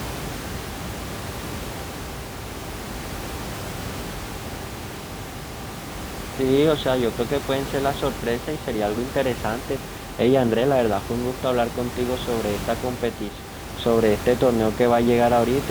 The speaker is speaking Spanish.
Sí, o sea, yo creo que pueden ser la sorpresa y sería algo interesante. Hey, Andrés, la verdad fue un gusto hablar contigo sobre esta competición, sobre este torneo que va a llegar ahorita